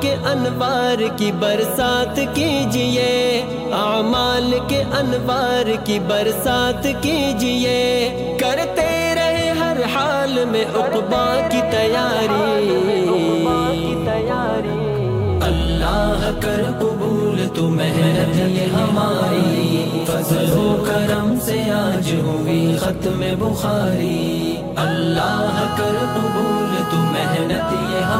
के अनवार की बरसात कीजिए आमाल के अनवार की बरसात कीजिए करते रहे हर हाल में उकबा की तैयारी अल्लाह कर कबूल तो मेहनत ये हमारी फजलो करम से आज हुई खत्म बुखारी अल्लाह कर कबूल तो मेहनत ये